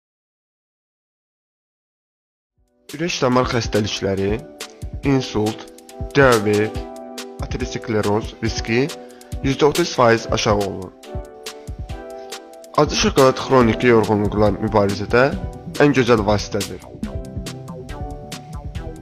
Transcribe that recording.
Şokolad sevərlərdə ürək-damar xəstəlikləri, insult, diabet, ateroskleroz riski %30% aşağı olur. Acı şokolad xroniki yorğunluqla mübarizədə ən gözəl vasitədir.